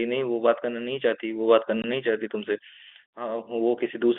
है, नहीं वो बात करना नहीं चाहती वो बात करना नहीं चाहती तुमसे हाँ वो किसी दूसरे